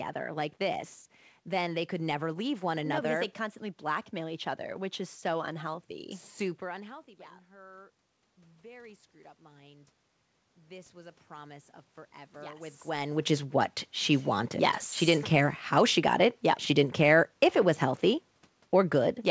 together like this, then they could never leave one another. No, they constantly blackmail each other, which is so unhealthy. Super unhealthy. But yeah. in her very screwed up mind, this was a promise of forever yes. with Gwen, which is what she wanted. Yes. She didn't care how she got it. Yeah. She didn't care if it was healthy or good. Yeah.